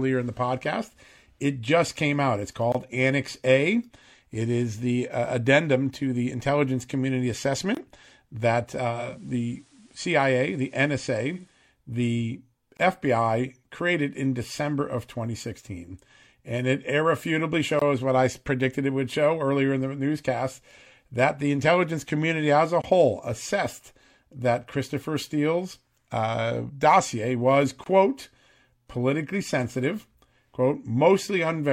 earlier in the podcast. It just came out. It's called Annex A. It is the uh, addendum to the intelligence community assessment that uh, the CIA, the NSA, the FBI created in December of 2016. And it irrefutably shows what I predicted it would show earlier in the newscast that the intelligence community as a whole assessed that Christopher Steele's uh, dossier was, quote, politically sensitive, quote, mostly